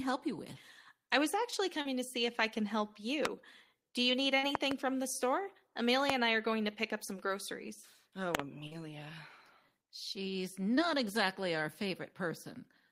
help you with? I was actually coming to see if I can help you. Do you need anything from the store? Amelia and I are going to pick up some groceries. Oh, Amelia. She's not exactly our favorite person.